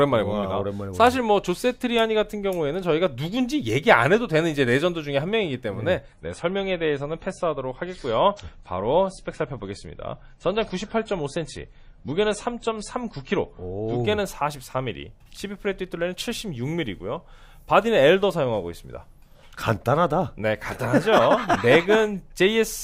오랜만에 와, 봅니다. 오랜만에 사실 뭐 조세트리아니 같은 경우에는 저희가 누군지 얘기 안 해도 되는 이제 레전드 중에 한 명이기 때문에 네. 네, 설명에 대해서는 패스하도록 하겠고요. 바로 스펙 살펴보겠습니다. 전장 98.5cm, 무게는 3.39kg, 오. 두께는 44mm, 12프렛 뒷둘레는 76mm고요. 바디는 엘더 사용하고 있습니다. 간단하다. 네, 간단하죠. 넥은 JS